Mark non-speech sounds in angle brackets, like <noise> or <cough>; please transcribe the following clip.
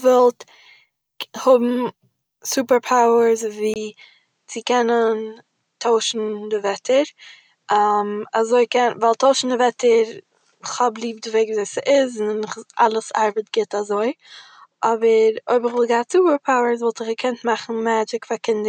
געוואלט האבן סופער-פאוערס ווי צו קענען טוישן די וועטער <hesitation> אזוי קען- ווייל טוישן די וועטער, כ'האב ליב די וועג ווי ס'איז און אלעס ארבעט גוט אזוי, אבער אויב איך וואלט געהאט סופער-פאוערס וואלט איך געקענט מאכן מעדזשיק פאר קינדער